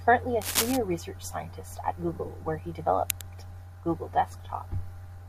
currently a Senior Research Scientist at Google where he developed Google Desktop.